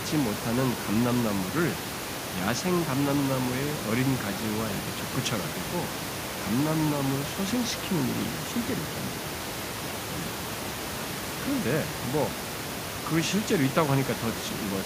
못하는 감람나무를 야생 감람나무의 어린 가지와 이렇게 접붙여 가지고 감람나무를 소생시키는 일이 실제로 있답니다. 음. 그런데 뭐 그것이 실제로 있다고 하니까 더 뭐